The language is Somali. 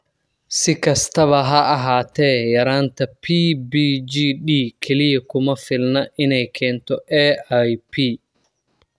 Si kastaba ha ahaatee, yaraanta PBGD kaliya kuma filna inay keento AIP.